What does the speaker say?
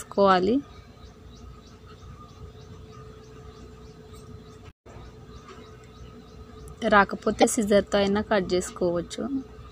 చేసుకోవాలి రాకపోతే సిజర్తో అయినా కట్ చేసుకోవచ్చు